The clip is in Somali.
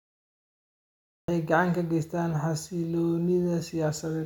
waxay gacan ka geystaan ??xasilloonida siyaasadeed.